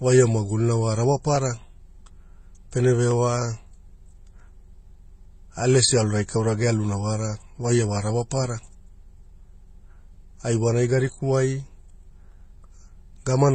wa rawaparaa pene veoa, Alesi gealuna wara waia wa rauapara ai vonai, garikuuwai gama